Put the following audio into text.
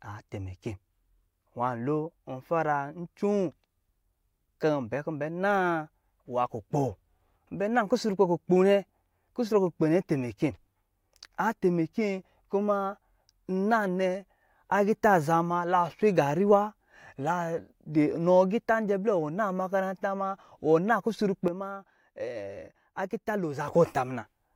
a tɛmɛkɛm. Nwā nloo, n fara ncoo kɔ̄ n bɛ kɔ̄ n bɛ naa wa kukpo. N bɛ na kusrukpɛ kukpo nɛ, kusrukpɛ kukpo nɛ tɛmɛkɛm, a tɛmɛkɛm kuma, n naa nɛ, agitā za ma, la swe gari wa, la di nɔ agitā njɛ blɛ wɔ naa makarantā ma, wɔ na kusrukpɛ ma agitā lo za kɔ̄ ɔ̄ ta ma.